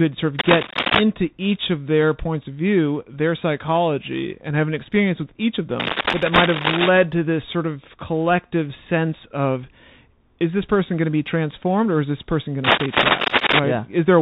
could sort of get into each of their points of view, their psychology, and have an experience with each of them. But that might have led to this sort of collective sense of is this person going to be transformed or is this person going to stay trapped right yeah. is there a